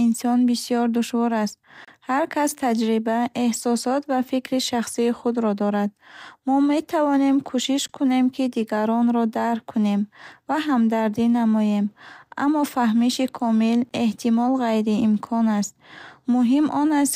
инсон бисёр душвор аст. Ҳар кас таҷриба, эҳсосот ва фикри шахсии худро дорад. Мо метавонем кӯшиш кунем, ки дигаронро дарк кунем ва ҳамдардӣ намоем. Аммо фаҳмиши комил эҳтимол ғайриимкон аст. Муҳим он аст,